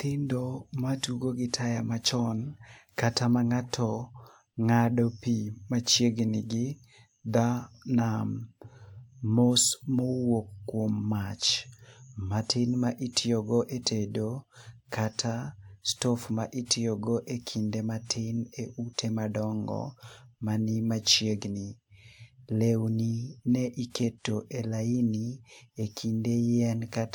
Nyithindo ma tugo gi taya machon kata ma ng'ato ng'ado pi machiegni gi dha nam. Mos mowuok kuom mach matin ma itiyogo e tedo kata stof ma itiyogo e kinde matin e ute madongo mani machiegni. Lewni ne iketo e laini e kinde yien kata